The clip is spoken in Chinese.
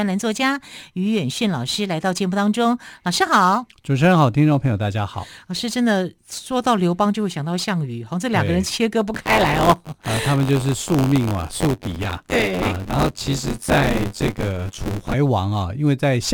栏作家于远逊老师来到节目当中。老师好，主持人好，听众朋友大家好。老师真的说到刘邦就会想到项羽，好像这两个人切割不开来哦。啊，他们就是宿命嘛，宿敌呀。对啊，然后其实在这个楚怀王啊，因为在项